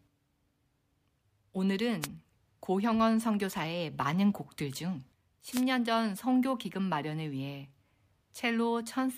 오늘은 고형원 선교사의 많은 곡들 중 10년 전 선교 기금 마련을 위해 첼로